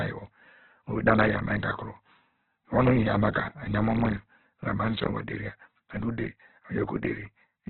ayi wo me kperi wo yor, oho yor da nu aya ma ka ovon mu unya yor ava yam omo yor amagnese mo deria, ma dor ude oyi ka oderi